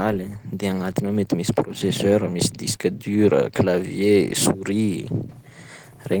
ein, de agnatiny ao mety misy processeur, misy disque dur a, clavier, souris, regny